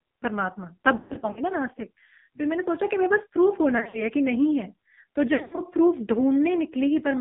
परमात्मा तब बोल पाऊंगी ना नास्तिक फिर मैंने सोचा कि मेरे पास प्रूफ होना चाहिए कि नहीं है तो जब मैं वो प्रूफ ढूंढने निकली कि